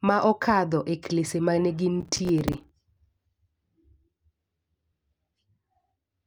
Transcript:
ma okadho e klese mane gintiere.